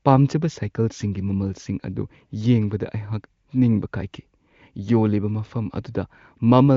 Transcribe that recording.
ꯄꯥꯝꯖꯕ ꯁꯥꯏꯀꯜꯁꯤꯡꯒꯤ ꯃꯃꯜꯁꯤꯡ ꯑꯗꯨ ꯌꯦꯡꯕꯗ ꯑꯩꯍꯥꯛ ꯅꯤꯡꯕ ꯀꯥꯏꯈꯤ ꯫ ꯌꯣꯜꯂꯤꯕ ꯃꯐꯝ ꯑꯗꯨꯗ ꯃꯃꯜ